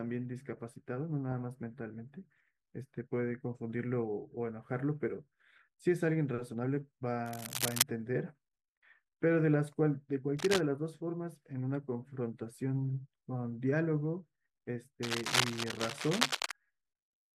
también discapacitado, no nada más mentalmente, este, puede confundirlo o, o enojarlo, pero si es alguien razonable va, va a entender. Pero de las cual, de cualquiera de las dos formas, en una confrontación con diálogo, este, y razón,